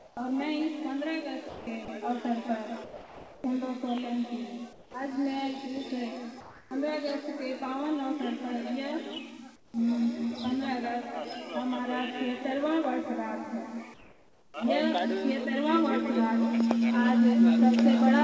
इस पंद्रह अगस्त के अवसर पर आज मैं पंद्रह अगस्त के पावन अवसर पर यह पंद्रह अगस्त हमारा छिहत्तरवा रात है यह छिहत्तरवा वर्ष